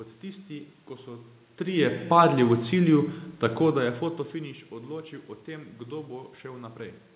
Kot tisti, ko so trije padli v cilju, tako da je fotofiniš odločil o tem, kdo bo šel naprej.